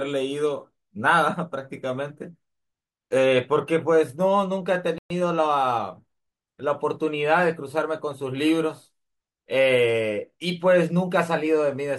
leído nada prácticamente, eh, porque pues no, nunca he tenido la la oportunidad de cruzarme con sus libros eh, y pues nunca ha salido de mí